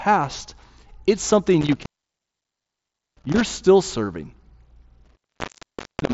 past, it's something still serving.